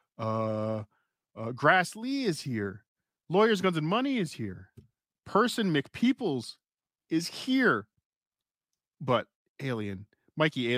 Uh, uh, Grass Lee is here. Lawyers, Guns, and Money is here. Person McPeoples is here. But Alien, Mikey